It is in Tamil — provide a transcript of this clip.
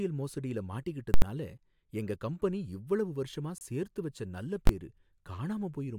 மோசடியில மாட்டிக்கிட்டதுனால எங்க கம்பெனி இவ்வளவு வருஷமா சேர்த்து வச்ச நல்ல பேரு காணாம